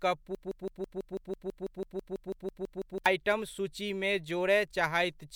कपूरक item सूचीमे जोड़य चाहैत